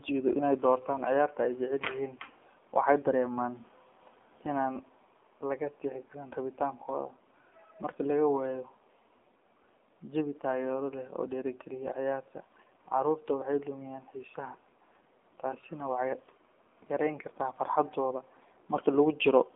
diido inay doortaan ciyaarta ay jecel yihiin, waxay dareemaan in aan laga tixgelin rabitaankooda. Marka laga waayo jawi taageero leh oo dhiirrigeliya ciyaarta, caruurta waxay lumiyaan xiisaha, taasina waxay yarayn kartaa farxaddooda marka lagu jiro